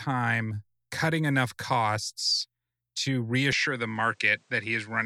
time cutting enough costs to reassure the market that he is running